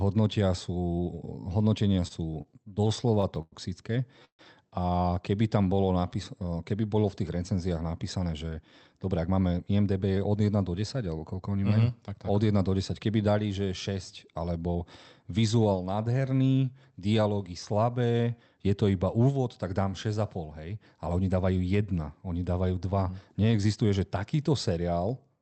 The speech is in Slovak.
hodnotia sú, hodnotenia sú doslova toxické a keby tam bolo, napis- e, keby bolo v tých recenziách napísané, že dobre, ak máme IMDB od 1 do 10, alebo koľko oni majú? Mm-hmm, tak, tak. Od 1 do 10. Keby dali, že 6, alebo vizuál nádherný, dialógy slabé, je to iba úvod, tak dám 6,5, hej? Ale oni dávajú 1, oni dávajú 2. Mm-hmm. Neexistuje, že takýto seriál